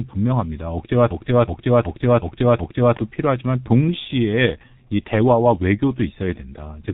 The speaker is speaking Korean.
분명합니다. 억제와 필요하지만 동시에 이 대화와 외교도 있어야 된다. 이제